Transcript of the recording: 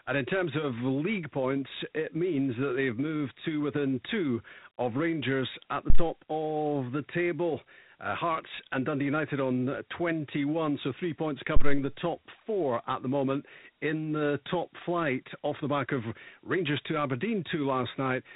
And in terms of league points, it means that they've moved to within two of Rangers at the top of the table. Uh, Hearts and Dundee United on 21, so three points covering the top four at the moment in the top flight off the back of Rangers to Aberdeen 2 last night